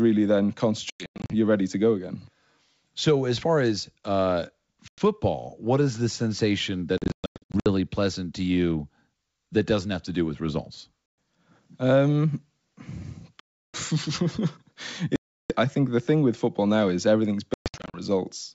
really then concentrate and you're ready to go again. So as far as uh football, what is the sensation that is like really pleasant to you that doesn't have to do with results? Um, think the thing with football now is everything's based around results.